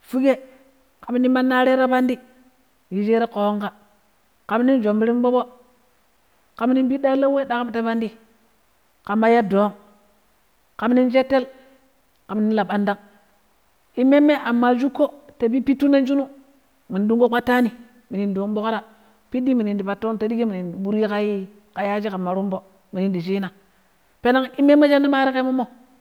fuƙegh, ƙamni mandi arai ta pandi yishero ƙa uunƙa, ƙamni jemperompero ƙamni piɗɗi alau we pang ta pandii ƙamma ya dongh ƙamni shettel, ƙamni laɓandang, ummimme aam ma shʊƙkota pippitu nog shinu minu ndunklina kpattani minu ndiiyun blukra piɗɗi minu ndii ɓiru ɗoi ƙa yashiƙamma rumboo minu ndii chinaa, penengshi ummummo shinna mareƙemammo